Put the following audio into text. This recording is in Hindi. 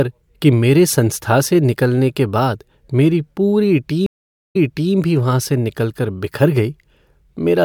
कर कि मेरे संस्था से निकलने के बाद मेरी पूरी टीम भी वहाँ से निकल कर बिखर गई, मेरा